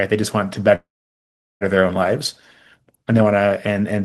They just want to better their own lives and they want to and and